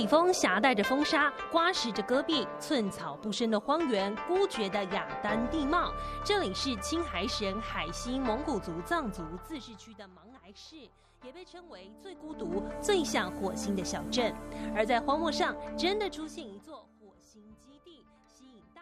风挟带着风沙，刮蚀着戈壁，寸草不生的荒原，孤绝的雅丹地貌。这里是青海省海西蒙古族藏族自治区的芒崖市，也被称为最孤独、最像火星的小镇。而在荒漠上，真的出现一座火星基地，吸引大